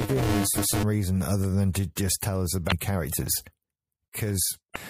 doing this for some reason other than to just tell us about new characters. Because